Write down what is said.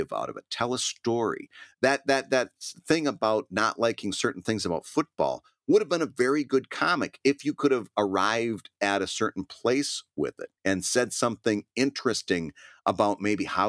out of it. Tell a story. That that that thing about not liking certain things about football would have been a very good comic if you could have arrived at a certain place with it and said something interesting about maybe how